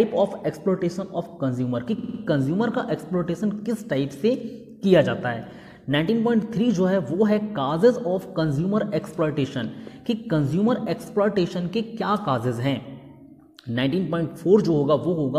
of exploitation of consumer कि consumer का exploitation किस टाइप से किया जाता है 19.3 जो है वो है काजेज ऑफ कंज्यूमर एक्सप्लॉयटेशन कि कंज्यूमर एक्सप्लॉयटेशन के क्या काजेज हैं 19.4 जो होगा वो होगा